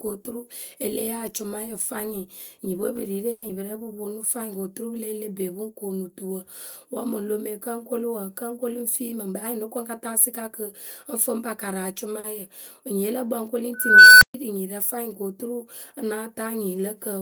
ko turu e lée yee acʊma fwanyiŋ. Enyipwe pǝ ri rǝ enyipǝ rɛ pɨ ponu fwaiŋ kotu pɨ lée le be pɨ ŋ koonu tuwǝ. Wǝ́ mǝŋ lomeyǝ kǝ́ ŋ́ kolu wǝǝ, kǝ́ ŋ́ kolu ŋ́ fii mǝ ŋkɛ anyɩŋ ŋ́ no ko ŋ́ ka taa sɩka kɨ ŋ́ fɨ ŋ́ pa karǝ acʊmayǝ. Nyiye lǝ kpǝŋ ŋ́ kplu ŋ́ rǝ nyi rɛ fwaiŋ ko rturu ŋ náa taa nyi lǝ kǝǝwǝ.